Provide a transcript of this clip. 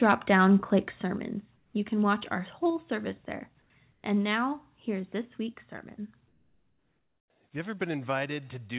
drop down, click sermons. You can watch our whole service there. And now, here's this week's sermon. Have you ever been invited to do